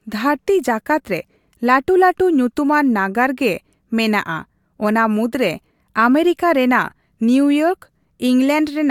ᱫᱷᱟᱹᱨᱛᱤ ᱡᱟᱠᱟᱛ ᱨᱮ ᱞᱟᱹᱴᱩᱼᱞᱟᱹᱴᱩ ᱧᱩᱛᱩᱢᱟᱱ ᱱᱟᱜᱟᱨ ᱜᱮ ᱢᱮᱱᱟᱜᱼᱟ, ᱚᱱᱟ ᱢᱩᱫᱽᱨᱮ ᱟᱢᱮᱨᱤᱠᱟ ᱨᱮᱱᱟᱜ ᱱᱤᱣᱤᱭᱚᱨᱠ, ᱤᱝᱞᱮᱱᱰ ᱨᱮᱱᱟᱜ